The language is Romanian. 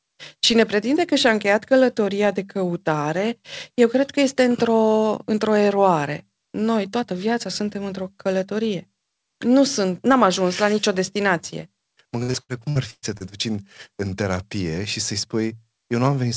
Și ne pretinde că și-a încheiat călătoria de căutare, eu cred că este într-o, într-o eroare. Noi toată viața suntem într-o călătorie. Nu sunt, n-am ajuns la nicio destinație. Mă gândesc oare cum ar fi să te duci în, în terapie și să-i spui eu nu am venit